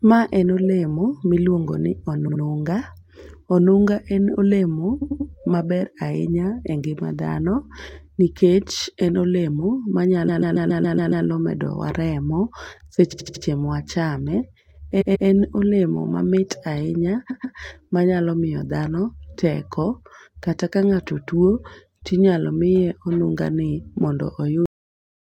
Ma en olemo miluongo ni ounga, onunga en olemo maber ahinya e ngima dhano nikech en olemo manyalo medo wa remo seche mwachame . En olemo mamit ahinya manyalo miyo dhano teko kata ka ng'ato tuo tinyalo miye onunga ni mondo oyud